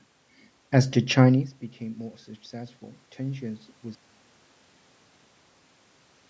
As the Chinese became more successful, tensions with Americans grew.